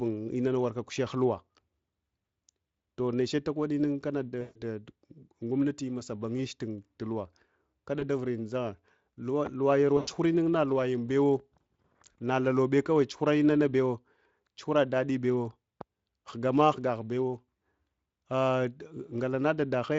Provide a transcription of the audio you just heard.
humbug inanawa warka kusheh luwa toh’ nechel-acheta luwa kada davuruyun dzaha, luwa luwa yarwa tsuhuruyun luwayun bewa nalalobe kawai tsuuhura bewa tsuhura ɗaɗi bewa hugama hugah bewa ngalana ɗaɗa hayyya